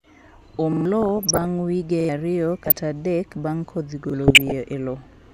Um lowo ban wige ariyo kata adek bang kodhi golo wiye e loo.